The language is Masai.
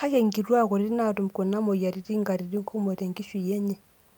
Kake, nkituak kuti naatum kuna moyiaritn nkatitin kumok tenkishui enye.